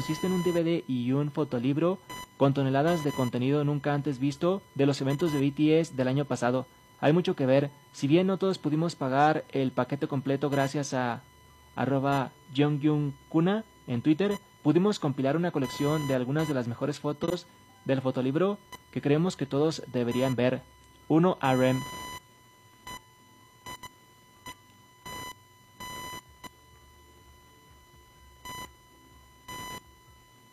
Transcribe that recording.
consiste en un DVD y un fotolibro con toneladas de contenido nunca antes visto de los eventos de BTS del año pasado. Hay mucho que ver, si bien no todos pudimos pagar el paquete completo gracias a arroba Kuna en Twitter, pudimos compilar una colección de algunas de las mejores fotos del fotolibro que creemos que todos deberían ver. 1 RM.